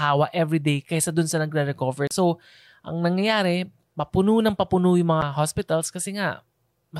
everyday kaysa dun sa nagre-recover. So, ang nangyayari, mapuno ng papuno yung mga hospitals kasi nga, mas